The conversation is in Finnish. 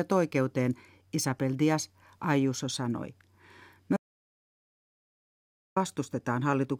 oikeuteen, Isabel Dias Ayuso sanoi. Myös vastustetaan hallituksen